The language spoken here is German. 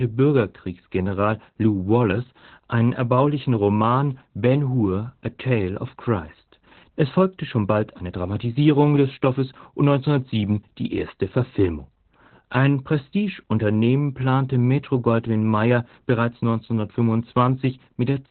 Bürgerkriegsgeneral Lew Wallace einen erbaulichen Roman Ben Hur, A Tale of Christ. Es folgte schon bald eine Dramatisierung des Stoffes und 1907 die erste Verfilmung. Ein Prestigeunternehmen plante Metro Goldwyn Mayer bereits 1925 mit der